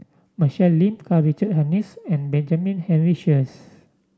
Michelle Lim Karl Richard Hanitsch and Benjamin Henry Sheares